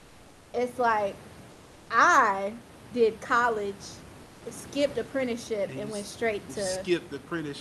it's like I did college, skipped apprenticeship and, and went straight to skipped apprenticeship.